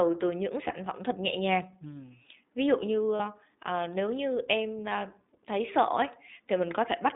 từ những sản phẩm thật nhẹ nhàng ừ. ví dụ như uh, nếu như em uh, thấy sợ ấy thì mình có thể bắt